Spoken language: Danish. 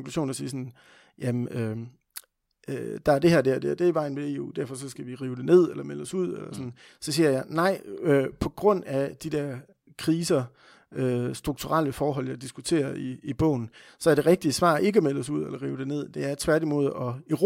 konklusion og siger sådan, jamen, øh, øh, der er det her, der, der, det er vejen med EU, derfor så skal vi rive det ned, eller melde os ud, eller mm. sådan. Mm. Så siger jeg, nej, øh, på grund af de der kriser, øh, strukturelle forhold, jeg diskuterer i, i bogen, så er det rigtige svar ikke at melde os ud eller rive det ned. Det er tværtimod at